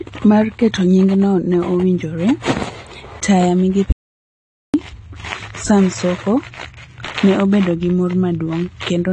mar keto nyingno ne owinjore, taya migepe Sam Soko, ne obedo gi mor maduong',